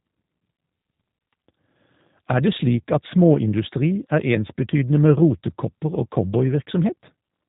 Er det slik at småindustri er ensbetydende med rotekopper og cowboy-virksomhet?